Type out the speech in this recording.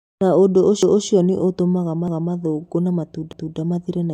Na ũndũ ũcio nĩ ũtũmaga mathangũ na matunda mathire na